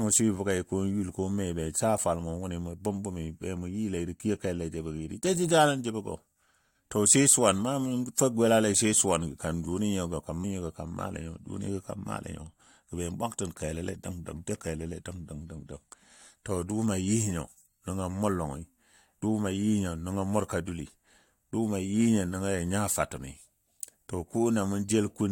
mou swɨ bʊgei ko yul ko me be saa fwalmo wʊni mʊ bʊm bʊm be mo yile jə kiyo kele jəbɔgi jə ja jəjalən jəbɔgo, to sai suwan na mu fə golalei sai suwangɔ jʊni bekan nyi kan maale nyo, jʊni nyi kan maale nyo, gə ben bwangtən kelole dəng ɗəng, dou kelole dəng ɗəng dəng. To dʊʊmo a yi nyo nəngɔ a mʊʊ lɔ a yɨ nyo nəngɔ a murka duli dʊʊmɔ a yɨ nyo nəngɔ ja nya fatəmi. To ko na mou jel kun